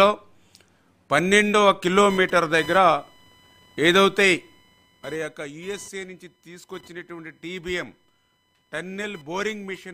పన్నెండవ కిలోమీటర్ దగ్గర ఏదైతే మరి యొక్క యుఎస్ఏ నుంచి తీసుకొచ్చినటువంటి టీబీఎం టన్నెల్ బోరింగ్ మిషన్